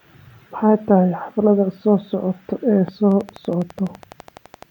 Maxay tahay xafladda soo socota ee soo socota